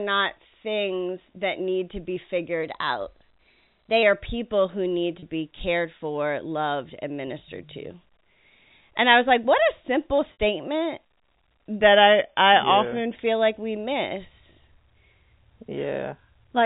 not things that need to be figured out. They are people who need to be cared for, loved, and ministered to. And I was like, what a simple statement that I I yeah. often feel like we miss. Yeah. Like